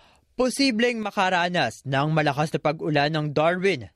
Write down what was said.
Posibleng makaranas ng malakas na pag-ulan ng Darwin